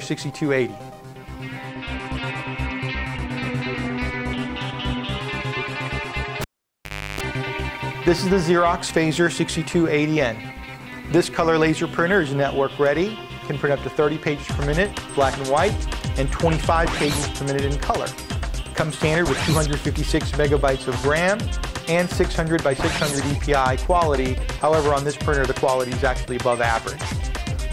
6280. This is the Xerox Phaser 6280N. This color laser printer is network ready, can print up to 30 pages per minute, black and white, and 25 pages per minute in color. Comes standard with 256 megabytes of RAM and 600 by 600 DPI quality. However, on this printer, the quality is actually above average.